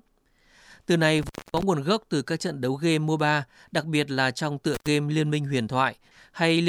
Từ này nguồn gốc từ các trận đấu game MOBA, đặc biệt là trong tựa game Liên minh huyền thoại hay